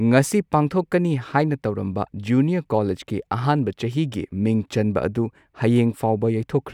ꯉꯁꯤ ꯄꯥꯡꯊꯣꯛꯀꯅꯤ ꯍꯥꯏꯅ ꯇꯧꯔꯝꯕ, ꯖꯨꯅꯤꯌꯔ ꯀꯣꯂꯦꯖꯀꯤ ꯑꯍꯥꯟꯕ ꯆꯍꯤꯒꯤ ꯃꯤꯡ ꯆꯟꯕ ꯑꯗꯨ, ꯍꯌꯦꯡ ꯐꯥꯎꯕ ꯌꯩꯊꯣꯛꯈ꯭ꯔꯦ꯫